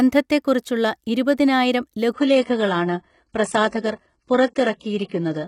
ഗ്രന്ഥത്തെക്കുറിച്ചുള്ള ഇരുപതിനായിരം ലഘു ലേഖകളാണ് പ്രസാധകർ പുറത്തിറക്കിയിരിക്കുന്നത്